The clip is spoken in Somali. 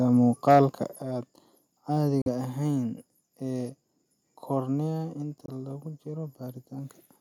muuqaalka aan caadiga ahayn ee cornea inta lagu jiro baaritaanka isha.